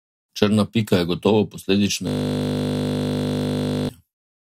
Črna pika je gotovo posledična